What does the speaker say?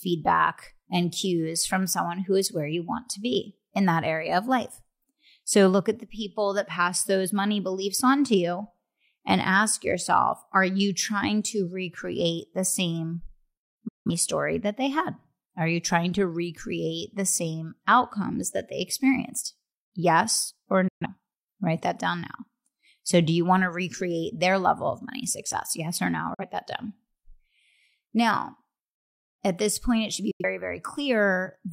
feedback, and cues from someone who is where you want to be in that area of life. So look at the people that pass those money beliefs on to you and ask yourself are you trying to recreate the same money story that they had? Are you trying to recreate the same outcomes that they experienced? Yes or no? Write that down now. So, do you want to recreate their level of money success? Yes or no? Write that down. Now, at this point, it should be very, very clear